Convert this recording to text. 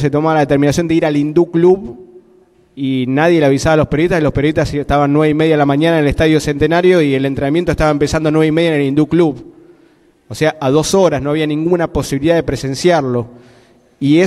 se tomaba la determinación de ir al Hindú Club y nadie le avisaba a los periodistas. Los periodistas estaban nueve y media de la mañana en el Estadio Centenario y el entrenamiento estaba empezando nueve y media en el Hindú Club. O sea, a dos horas, no había ninguna posibilidad de presenciarlo. Y